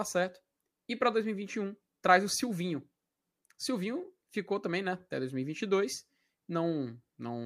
certo. E para 2021, traz o Silvinho. Silvinho ficou também né, até 2022, não, não,